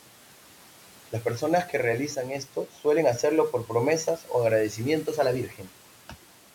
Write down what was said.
Las personas que realizan esto, suelen hacerlo por promesas o agradecimientos a la Virgen.